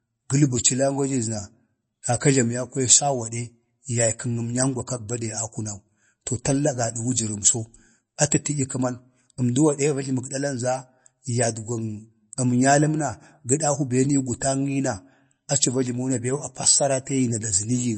gəlbəcu languages na a sawgade, yaykən əmnyan gwa kag bade a kunau, to talla gada wujərəmso, atə kak tadya kəman, əmdu gade va jləmək dalan za yadgwan əmnyalam na gə dahwu ben ii gutanyi na aci va jləmu na bew a passarate gi da zənəgi